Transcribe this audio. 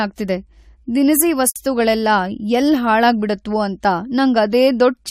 ಆಗ್ತಿದೆ.. ದಿನಸಿ ವಸ್ತುಗಳೆಲ್ಲ ಎಲ್ಲ್ ಹಾಳಾಗ್ಬಿಡತ್ವೋ ಅಂತ ನಂಗ್ ಅದೇ ದೊಡ್ಡ್